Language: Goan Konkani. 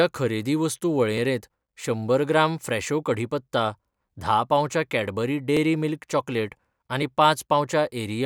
खरेदी वस्तू वळेरेंत शंबर ग्राम फ्रेशो कढीपत्ता, धा पाउचां कैडबरी डेअरी मिल्क चॉकलेट आनी पांच पाउचां एरियल